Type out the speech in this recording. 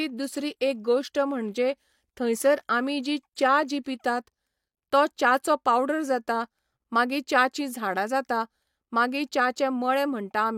दुसरी एक गोश्ट म्हणजे थंयसर आमी जी च्या जी पितात, तो च्याचो पावडर जाता, मागी च्याचीं झाडां जाता, मागी च्याचे मळे म्हणटा आमी.